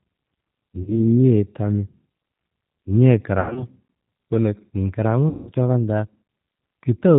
niyi ñeaye tami, ñea kramu bundo ninkramunga coron da kitawu